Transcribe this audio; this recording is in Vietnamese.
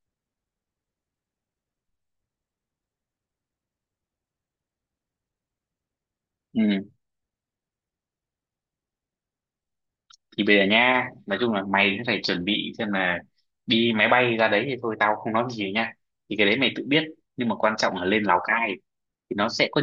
ừ thì bây giờ nha nói chung là mày cũng phải chuẩn bị xem là đi máy bay ra đấy thì thôi tao không nói gì nha thì cái đấy mày tự biết nhưng mà quan trọng là lên Lào Cai thì nó sẽ có